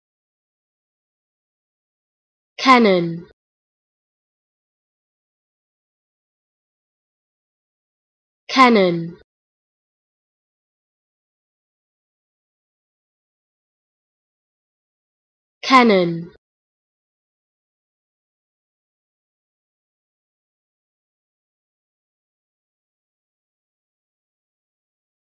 cannon cannon cannon